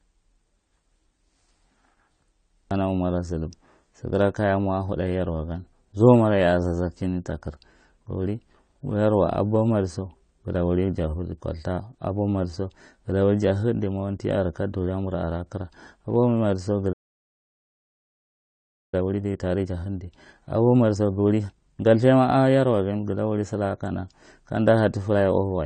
mola zullum sira kajamo ako huda yerwa gan zamaou ya a zazakehin netaghir ngh’a wuri yerwa abomadiso nghata wuri jamindi kolta nghata wuri abomadiso jahindi mowanti are ka duramar a kira, abomadiso nghata wuri litari are jahindi nghta wuri galtaima ako yerwa ghi ngha wuri sihaka kana filaye over way